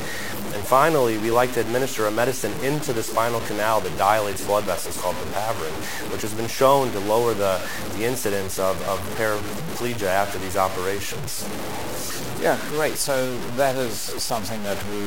And finally, we like to administer a medicine into the spinal canal that dilates blood vessels called papaverine, which has been shown to lower the, the incidence of, of paraplegia after these operations. Yeah, great. So that is something that we